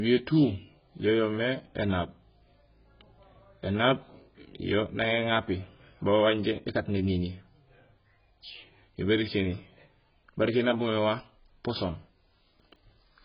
tout, yo yoomé énaab, énaab yo nang éŋapi, babaj wanja ékaat néénini, yo béricéni, baricéné boomé wa, poson.